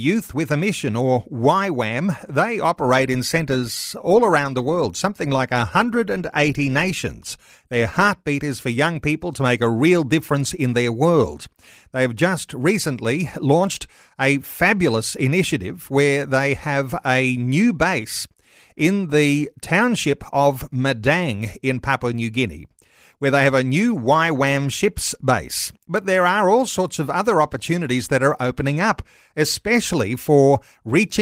Youth with a Mission, or YWAM, they operate in centres all around the world, something like 180 nations. Their heartbeat is for young people to make a real difference in their world. They have just recently launched a fabulous initiative where they have a new base in the township of Madang in Papua New Guinea, where they have a new YWAM ships base. But there are all sorts of other opportunities that are opening up, especially for reaching